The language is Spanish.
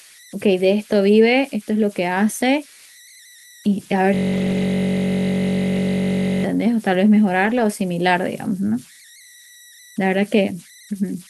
ok, de esto vive, esto es lo que hace y a ver entendés? O tal vez mejorarla o similar, digamos, ¿no? La verdad que... ujú,